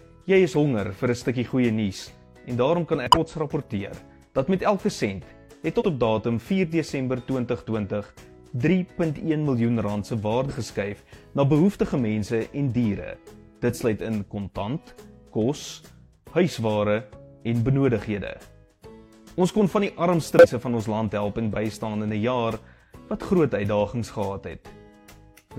jy is honger vir 'n stukkie goeie nuus en daarom kan ek trots rapporteer dat met elke sent het op datum 4 Desember 2020 3.1 miljoen rand se waarde geskuif na behoeftige mense en diere. Dit sluit in kontant, kos, huisware en benodighede. Ons kon van die armste mense van ons land help en bystaan in 'n jaar wat groot uitdagings gehad het.